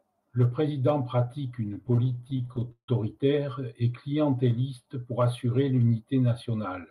Le président pratique une politique autoritaire et clientéliste pour assurer l'unité nationale.